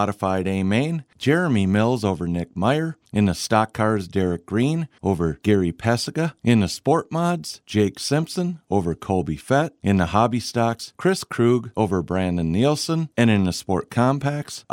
modified A main, Jeremy Mills over Nick Meyer. In the stock cars, Derek Green over Gary Pesica. In the sport mods, Jake Simpson over Colby Fett. In the hobby stocks, Chris Krug over Brandon Nielsen. And in the sport compacts,